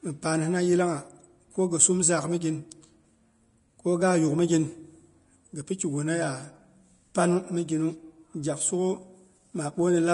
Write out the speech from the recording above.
Mi paanhina yilangha ko gɨ sum zaagh migin, koga yukmigin gɨ pikigunaya pan miginu, gyak sukgwu maa ɓwoini